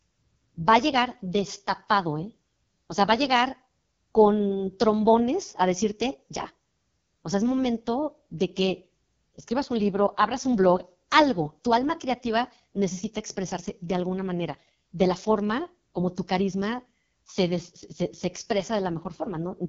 va a llegar destapado, ¿eh? O sea, va a llegar con trombones a decirte ya. O sea, es momento de que escribas un libro, abras un blog, algo. Tu alma creativa necesita expresarse de alguna manera, de la forma como tu carisma se, expresa de la mejor forma, ¿no?